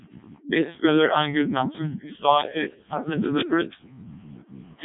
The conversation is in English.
This further angered Nelson who saw it as a deliberate